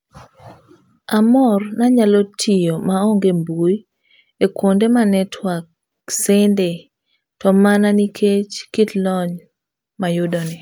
Amor nanyalo tiyo maonge mbui ekuonde ma network shende to mana nikech kit lony mayudoni.